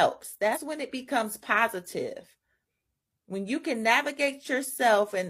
helps. That's when it becomes positive. When you can navigate yourself and